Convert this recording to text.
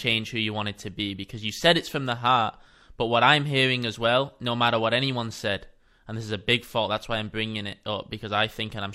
change who you want it to be because you said it's from the heart but what i'm hearing as well no matter what anyone said and this is a big fault that's why i'm bringing it up because i think and i'm